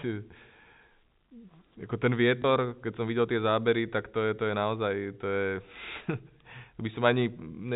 ako ten vietor, keď som videl tie zábery, tak to je, to je naozaj, to je, to by som ani